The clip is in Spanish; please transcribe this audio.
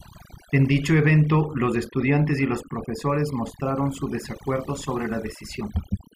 En dicho evento los estudiantes y los profesores mostraron su desacuerdo sobre la decisión.